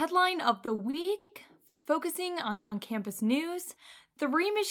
headline of the week, focusing on campus news, Three Michigan